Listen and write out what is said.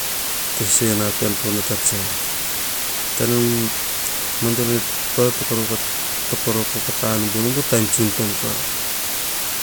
tosesenapean po natatsiana. Taim nan badono e tua tokoroko patanubunubu taim tsun pean kora